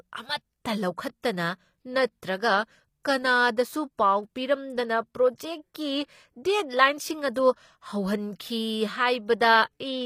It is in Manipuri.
ꯑꯃꯠꯇ ꯂꯧꯈꯠꯇꯅ ꯅꯠꯇ꯭ꯔꯒ ꯀꯅꯥꯗꯁꯨ ꯄꯥꯎ ꯄꯤꯔꯝꯗꯅ ꯄ꯭ꯔꯣꯖꯦꯛꯀꯤ ꯗꯦꯗꯂꯥꯏꯟꯁꯤꯡ ꯑꯗꯨ ꯍꯧꯍꯟꯈꯤ ꯍꯥꯏꯕꯗ ꯑꯩ